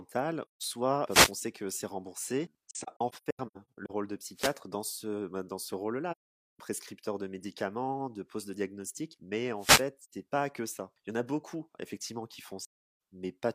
mentale soit parce qu'on sait que c'est remboursé. Ça enferme le rôle de psychiatre dans ce, ben, dans ce rôle-là prescripteur de médicaments, de poste de diagnostic. Mais en fait, c'est pas que ça. Il y en a beaucoup, effectivement, qui font mais pas